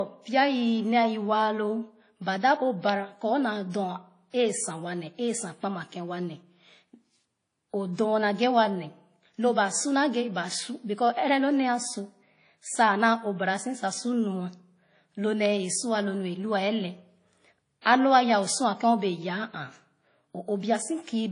pya i nee iwaa loo ba da o bara kɔ o naa dor esan kpoma ken wa nee o dor naghɛ wa nee lo ba su naghɛ ba su because ɛrɛ lo nee a su nu sa naa o bara so sa su mia lo nee é sua lo nuu ehia a lɛh alo aya o sua ken o bee yaa aa oo bie so kii